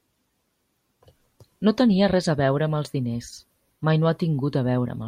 No tenia res a veure amb els diners, mai no ha tingut a veure amb